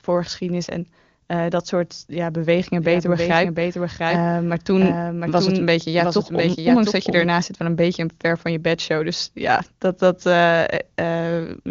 voorgeschiedenis en eh, dat soort ja, bewegingen beter begrijp. Ehm, maar toen was het een beetje, ja, toch, ondanks dat je ernaast zit, wel een beetje een ver van je bedshow. Dus ja, dat, dat eh, eh,